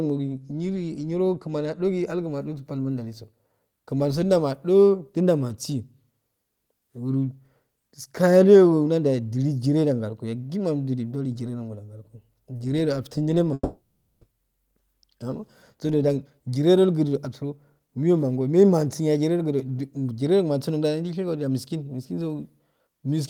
dogumoni niro niro kmani ado gi galgu majo palma nduwalu so kmani so dammado idula mantsi niro ilskayodo ndalduyahey nddu jire rongo da ngal kko yagima ndok jire rongoda ngalko jire do aftu wadika ahh sudo da jire do gudo asuro manyyo mayi mansiye amngoyo mayi mansu jiredu gudu jire mansuu yahe jire masun yahey ndifodo miskun